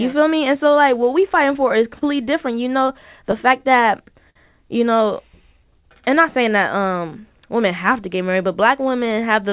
feel me? And so like what we fighting for is completely different. You know, the fact that, you know, and not saying that um women have to get married, but black women have the